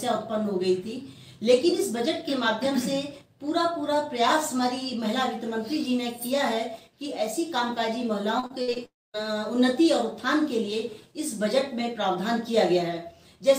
उत्पन्न हो गई थी लेकिन इस बजट के माध्यम से पूरा पूरा प्रयास हमारी महिला वित्त मंत्री जी ने किया है कि ऐसी कामकाजी महिलाओं के उन्नति और उत्थान के लिए इस बजट में प्रावधान किया गया है जैसे